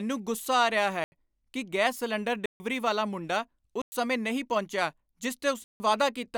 ਮੈਨੂੰ ਗੁੱਸਾ ਆ ਰਿਹਾ ਹੈ ਕਿ ਗੈਸ ਸਿਲੰਡਰ ਡਿਲਿਵਰੀ ਵਾਲਾ ਮੁੰਡਾ ਸਮੇਂ ਨਹੀਂ ਪਹੁੰਚਿਆ ਜਿਸ ਤੇ ਉਸ ਵਾਅਦਾ ਕੀਤਾ